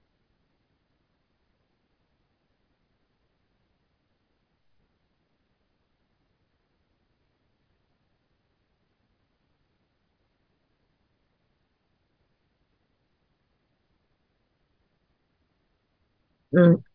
Hum.